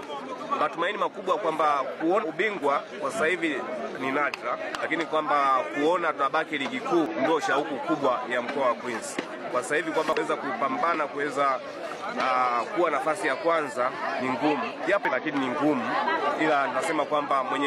matumaini makubwa kwamba kuona ubingwa kwa sasa hivi ni nadra, lakini kwamba kuona tunabaki ligi kuu ndio shauku kubwa ya mkoa wa Queens kwa sasa hivi, kwamba kuweza kupambana kuweza uh, kuwa nafasi ya kwanza ni ngumu, japo lakini ni ngumu, ila nasema kwamba mwenye